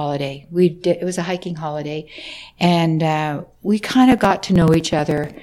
holiday. We did, it was a hiking holiday and uh, we kind of got to know each other.